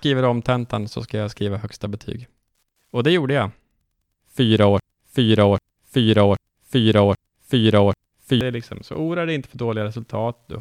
skriver om tentan så ska jag skriva högsta betyg. Och det gjorde jag, fyra år Det är liksom, så oroa dig inte för dåliga resultat, du